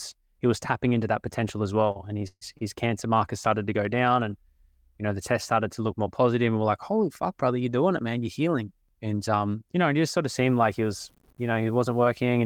he was tapping into that potential as well. And his his cancer marker started to go down, and you know, the test started to look more positive. And we're like, holy fuck, brother, you're doing it, man. You're healing. And um, you know, it just sort of seemed like he was you know, he wasn't working and he was really